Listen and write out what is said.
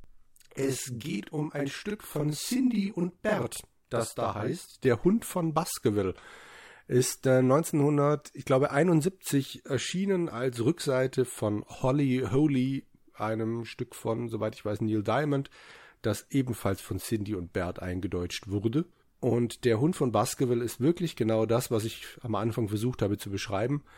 Es geht um ein Stück von Cindy und Bert, das da heißt Der Hund von Baskerville. Ist äh, 1900, ich glaube 71 erschienen als Rückseite von Holly Holy, einem Stück von, soweit ich weiß, Neil Diamond, das ebenfalls von Cindy und Bert eingedeutscht wurde. Und der Hund von Baskerville ist wirklich genau das, was ich am Anfang versucht habe zu beschreiben.